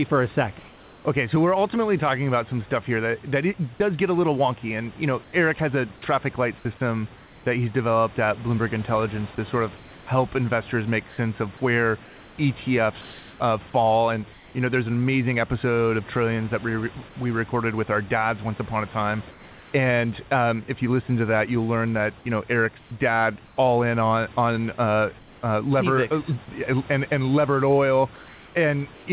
for a second Okay, so we're ultimately talking about some stuff here that that it does get a little wonky, and you know, Eric has a traffic light system that he's developed at Bloomberg Intelligence to sort of help investors make sense of where ETFs uh, fall. And you know, there's an amazing episode of Trillions that we we recorded with our dads once upon a time. And um, if you listen to that, you'll learn that you know Eric's dad all in on on uh, uh, lever uh, and and levered oil, and you